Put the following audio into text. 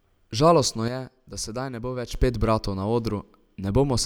Žalostno je, da sedaj ne bo več pet bratov na odru, ne bomo